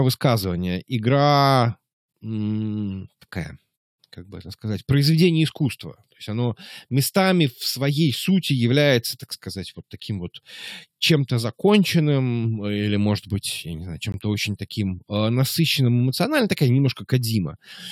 высказывания, игра -м, такая как бы это сказать, произведение искусства. То есть оно местами в своей сути является, так сказать, вот таким вот чем-то законченным э, или, может быть, я не знаю, чем-то очень таким э, насыщенным эмоционально, такая немножко кадима,